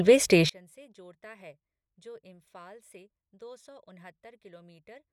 railway station से जोड़ता है, जो इम्फाल से दो सौ उनहत्तर किलोमीटर